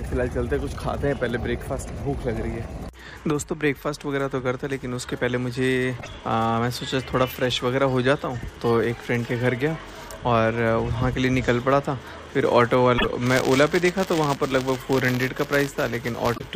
फ़िलहाल चलते कुछ खाते हैं पहले ब्रेकफास्ट भूख लग रही है दोस्तों ब्रेकफास्ट वगैरह तो करता लेकिन उसके पहले मुझे आ, मैं सोचा थोड़ा फ्रेश वगैरह हो जाता हूँ तो एक फ्रेंड के घर गया और वहाँ के लिए निकल पड़ा था फिर ऑटो वालों मैं ओला पे देखा तो वहाँ पर लगभग फोर हंड्रेड का प्राइस था लेकिन ऑटो